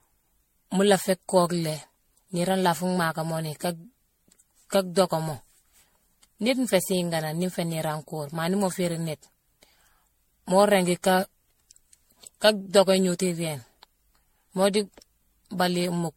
Mu la féé kookhlé, niirone illa fuu mhaakamoni ka-dhockamo. Nniide nféé siiganane nii nféé niir an kuur. Maa nii ma féérine nniide, moo ringi ka-ka docké ignootu idééne. Moo dii baaléyé mu